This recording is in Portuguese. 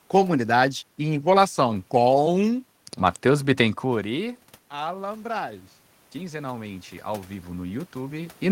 comunidade e enrolação com Matheus Bittencourt e Alan Braz. Quinzenalmente ao vivo no YouTube e nas